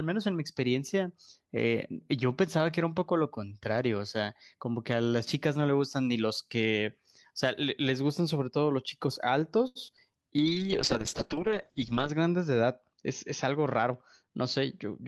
menos en mi experiencia, eh, yo pensaba que era un poco lo contrario, o sea, como que a las chicas no le gustan ni los que, o sea, le- les gustan sobre todo los chicos altos y, o sea, de estatura y más grandes de edad. Es, es algo raro. No sé, yo,